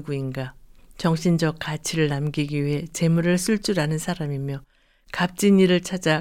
누구인가? 정신적 가치를 남기기 위해 재물을 쓸 줄 아는 사람이며 값진 일을 찾아